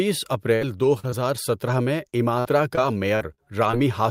April دو ہزار سترہ میں ایماترا کا میئر رامی